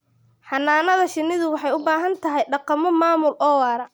Xannaanada shinnidu waxay u baahan tahay dhaqammo maamul oo waara.